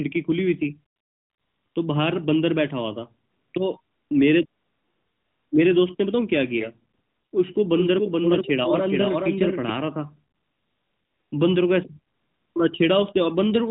खिड़की खुली हुई थी तो बाहर बंदर बैठा हुआ था तो मेरे मेरे दोस्त ने बताऊँ क्या किया उसको बंदर को थोड़ा छेड़ा और अंदर टीचर पढ़ा रहा था बंदर को ऐसे थोड़ा छेड़ा उसने और बंदर